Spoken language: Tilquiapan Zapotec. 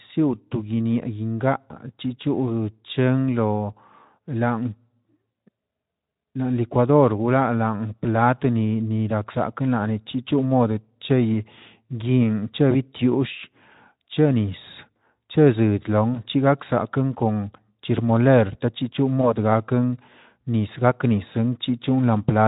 gsioꞌ to guinia yinꞌ gaꞌa, chichoo chenlo lan- lan licuador wla lan plat ni- ni aksakenaneꞌ chichon modə cheyi gyinꞌ chebitushꞌ, che nis, che sedlon chegak sakə kon chirmoler tachichon modə gaken nis gakə nis nchiꞌchonlaplat